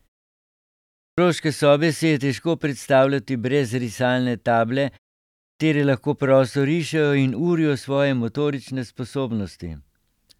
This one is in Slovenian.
Otroške sobe si je težko predstavljati brez risalne table, po kateri lahko prosto rišejo in urijo svoje motorične sposobnosti.